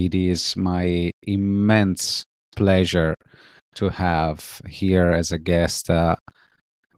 It is my immense pleasure to have here as a guest uh,